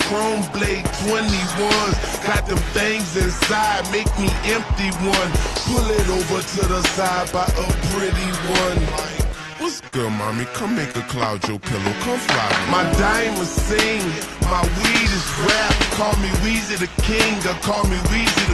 chrome blade 21s. Got them things inside, make me empty one. Pull it over to the side by a pretty one. What's good, mommy? Come make a cloud your pillow. Come fly. My diamonds sing, my weed this rap. Call me Weezy the King, or call me Weezy the